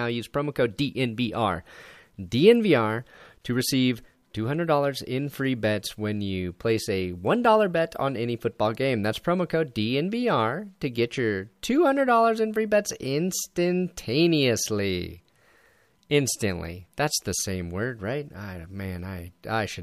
use promo code DNVR, DNVR to receive $200 in free bets when you place a $1 bet on any football game. That's promo code DNVR to get your $200 in free bets instantaneously. Instantly. That's the same word, right? I, man, I, I should